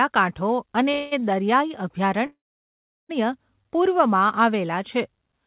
દરિયાકાંઠો અને દરિયાઈ અભયારણ્ય પૂર્વમાં આવેલા છે,